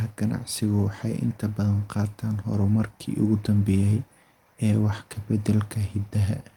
ganacsigu waxay inta badan qaataan horumarkii ugu dambeeyay ee wax ka beddelka hiddaha.